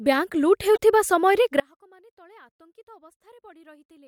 bank ଲୁଟ୍ ହେଉଥିବା ସମୟରେ